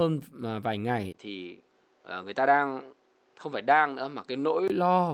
hơn à, vài ngày thì à, người ta đang không phải đang nữa mà cái nỗi lo